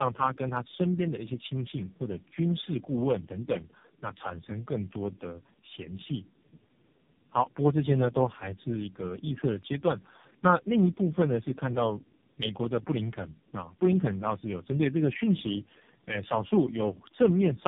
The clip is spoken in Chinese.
让他跟他身边的一些亲信或者军事顾问等等，那产生更多的嫌隙。好，不过这些呢，都还是一个预测的阶段。那另一部分呢，是看到美国的布林肯啊，布林肯倒是有针对这个讯息，呃，少数有正面稍